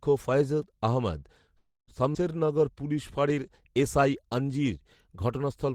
Faiz Ahmed, Shamshernagar police ফাঁড়ির SI Anjir ঘটনাস্থল